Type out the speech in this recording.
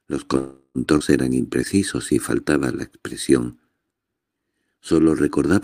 los contornos eran imprecisos y faltaba la expresión, Solo recordaba